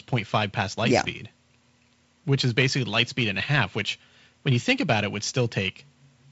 0.5 past light yeah. speed. Which is basically light speed and a half, which when you think about it would still take